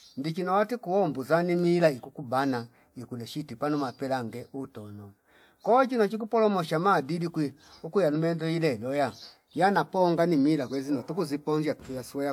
ndichi nowati kuuumbu zani mila ikuku bana ikuleshi tipana mapela nge utono ko chino chiku polomosha maadili kwii ukuya lumende ileloya yana po ngani mila kwezina tukuziponjia tuku yasu weya